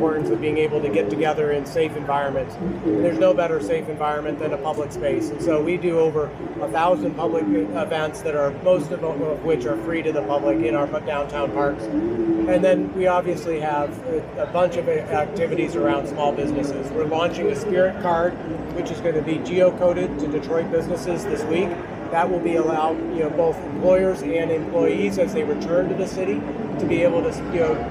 importance of being able to get together in safe environments. And there's no better safe environment than a public space. And so we do over a thousand public events that are most of, of which are free to the public in our downtown parks. And then we obviously have a, a bunch of activities around small businesses. We're launching a spirit card, which is going to be geocoded to Detroit businesses this week. That will be allowed, you know, both employers and employees as they return to the city to be able to, you know,